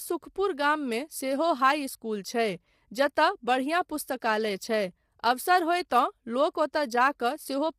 सुखपुर गाममे सेहो high school छै जतय बढिआँ पुस्तकालय छै, अवसर होय तँ लोक ओतय जा कऽ सेहो